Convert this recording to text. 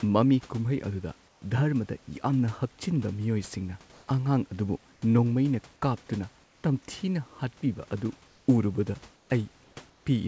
ꯃꯃꯤ-ꯀꯨꯝꯍꯩ ꯑꯗꯨꯗ ꯙꯔꯃꯗ ꯌꯥꯝꯅ ꯍꯛꯆꯤꯟꯕ ꯃꯤꯑꯣꯏꯁꯤꯡꯅ ꯑꯉꯥꯡ ꯑꯗꯨꯕꯨ ꯅꯣꯡꯃꯩꯅ ꯀꯥꯞꯇꯨꯅ ꯇꯝꯊꯤꯅ ꯍꯥꯠꯄꯤꯕ ꯑꯗꯨ ꯎꯔꯨꯕꯗ ꯑꯩ ꯄꯤ